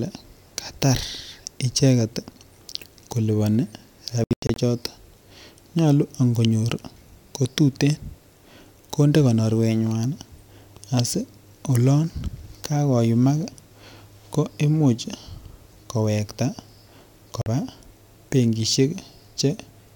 Katar icheget koliponi rabishek choton. Nyoluu angonyor kotuten konde konorwenywan asi olon kagoyumak ii ko imuch kowekta kobaa benkishek che